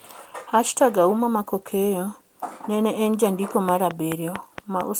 #Auma Mckakeyo nni en jandiko mar abiriyo ma osenegi